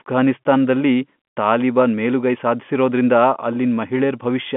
ಅಫ್ಘಾನಿಸ್ತಾನ್ದಲ್ಲಿ ತಾಲಿಬಾನ್ ಮೇಲುಗೈ ಸಾಧ್ಸಿರೋದ್ರಿಂದ ಅಲ್ಲಿನ್ ಮಹಿಳೇರ್ ಭವಿಷ್ಯ